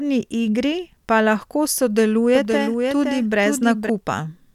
igri pa lahko sodelujete tudi brez nakupa.